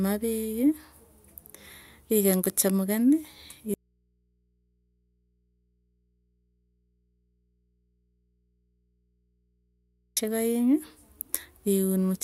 maa peeki, ikany kochamukany aeng'ii. Iun